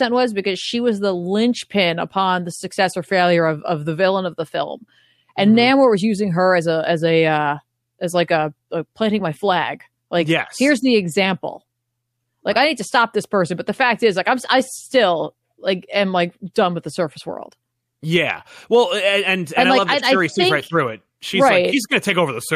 was because she was the linchpin upon the success or failure of, of the villain of the film, and mm-hmm. Namor was using her as a as a uh, as like a, a planting my flag. Like, yes. here's the example like I need to stop this person. But the fact is, like I'm I still like am like done with the surface world. Yeah. Well, and and, and I love that I, Shuri I sees think, right through it. She's right. like, he's gonna take over the